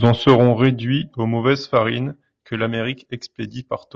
en serons réduits aux mauvaises farines que l'Amérique expédie par